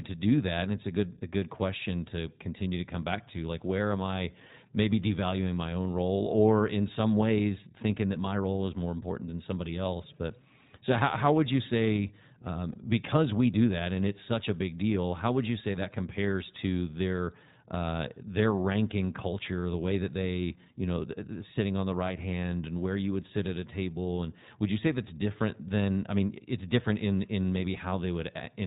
to do that? And it's a good a good question to continue to come back to. Like, where am I maybe devaluing my own role, or in some ways thinking that my role is more important than somebody else? But so, how, how would you say? Um, because we do that and it's such a big deal, how would you say that compares to their uh, their ranking culture, the way that they, you know, sitting on the right hand and where you would sit at a table. And would you say that's different than? I mean, it's different in in maybe how they would